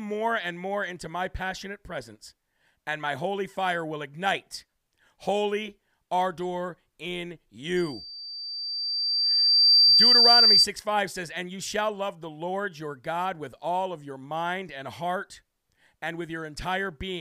more and more into my passionate presence, and my holy fire will ignite holy ardor in you. Deuteronomy 6 5 says, And you shall love the Lord your God with all of your mind and heart, and with your entire being,